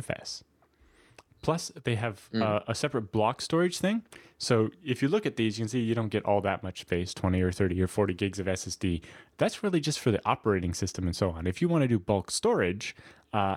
ZFS. Plus, they have mm. uh, hmm. a separate block storage thing. So if you look at these, you can see you don't get all that much space 20 or 30 or 40 gigs of SSD. That's really just for the operating system and so on. If you want to do bulk storage, uh,